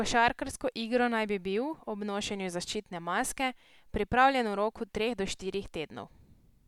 košarkarsko igro naj bi bil, ob nošenju zaščitne maske, pripravljen v roku treh do štirih tednov.